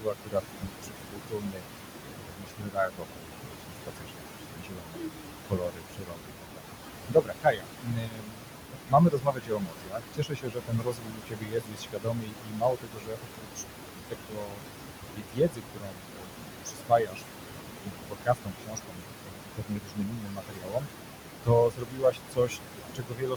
tu akurat ten przywspółczulny myślę reagował, jak byłaś na spacerze, jakieś tam zielone mhm. kolory przyrody i tak dalej. Dobra, Kaja, mamy rozmawiać o emocjach. Cieszę się, że ten rozwój u ciebie jest, jest świadomy i mało tego, że oprócz tego tej wiedzy, którą e, przyswajasz dzięki podcastom, książkom i, i pewnie różnym innym materiałom, to zrobiłaś coś, czego wiele